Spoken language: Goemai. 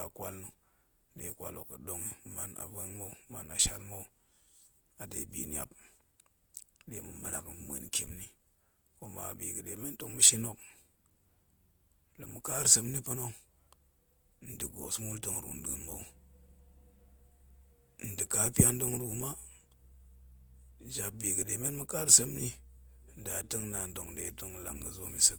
kwal nna̱, ɗe kwat hok ga̱ɗong yi, man a vuang mou, man a shal mou, a de biniap ɗe ma̱ mallak yi ma̱ muen ntien nni kuma bi ga̱ɗe men tong ma̱shin yi, la ma̱kaar sem nni pa̱na̱, nda̱ goos mul tong ru nɗa̱a̱n mou, nda̱ kapan tong ru ma, jabbi ga̱ɗe men tong ma̱kaar gem nni ndateng naan tong ɗe tong lang ga̱zoom yi sek.